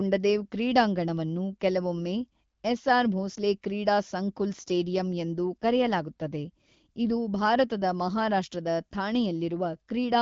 ಕೊಂಡದೇವ್ ಕ್ರೀಡಾಂಗಣವನ್ನು ಅನ್ನು ಕೆಲವೊಮ್ಮೆ ಎಸ್‌ಆರ್ ಭೋಸ್ಲೆ ಕ್ರೀಡಾ ಸಂಕುಲ್ ಸ್ಟೇಡಿಯಂ ಎಂದು ಕರೆಯಲಾಗುತ್ತದೆ, ಇದು ಭಾರತದ ಮಹಾರಾಷ್ಟ್ರದ ಥಾಣೆಯಲ್ಲಿರುವ ಕ್ರೀಡಾ